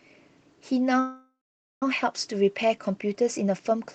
he now helps to repair computers in a firm